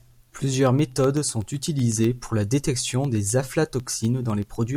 Plusieurs méthodes sont utilisées pour la détection des aflatoxines dans les produits